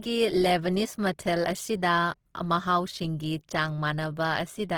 ꯂꯦꯕꯅꯤꯁ ꯃꯊꯦꯜ ꯑꯁꯤꯗ ꯃꯍꯥꯎꯁꯤꯡꯒꯤ ꯆꯥꯡ ꯃꯥꯟꯅꯕ ꯑꯁꯤꯗ